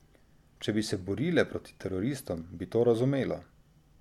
Če bi se borile proti teroristom, bi to razumelo.